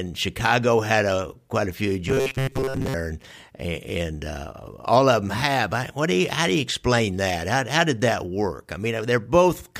Chicago had a, quite a few Jewish people in there, and, and uh, all of them have. I, what do you, how do you explain that? How, how did that work? I mean, they're both